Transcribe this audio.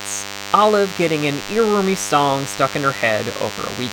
Olive getting an earwormy song stuck in her head over a weekend.